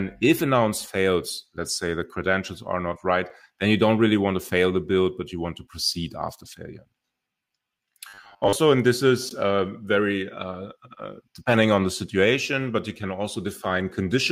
if announce fails let's say the credentials are not right then you don't really want to fail the build but you want to proceed after failure also, and this is uh, very uh, uh, depending on the situation, but you can also define conditions